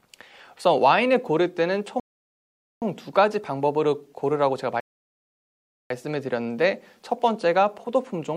그래서 와인을 고를 때는 총 두 가지 방법으로 고르라고 제가 말씀을 드렸는데 첫 번째가 포도 품종,